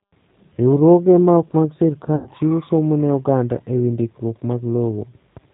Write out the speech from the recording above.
Riwruoge ma ok mag sirkal chiwo somo ne oganda e wi ndikruok mag lowo.